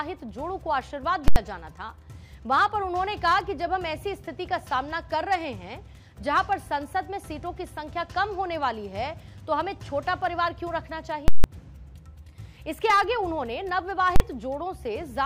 जोड़ों को आशीर्वाद दिया जाना था वहां पर उन्होंने कहा कि जब हम ऐसी स्थिति का सामना कर रहे हैं जहां पर संसद में सीटों की संख्या कम होने वाली है तो हमें छोटा परिवार क्यों रखना चाहिए इसके आगे उन्होंने नवविवाहित जोड़ों से